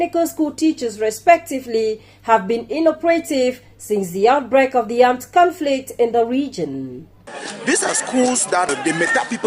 technical school teachers respectively, have been inoperative since the outbreak of the armed conflict in the region. These are schools that the Meta people